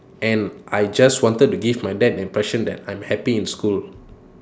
and I just wanted to give my dad impression that I'm happy in school